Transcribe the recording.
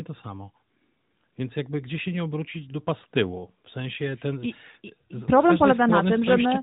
to samo. Więc jakby gdzie się nie obrócić do z tyłu. W sensie ten. I, i z, problem z polega na tym, że my,